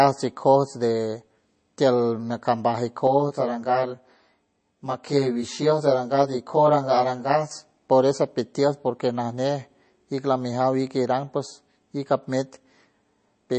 ikots de tiold miacamba ikots arangar makie vishios arangas di cora arangas por eso apitield porque najñe igla mijar ikiran pues iga met